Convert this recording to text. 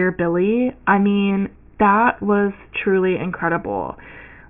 Billy. I mean, that was truly incredible.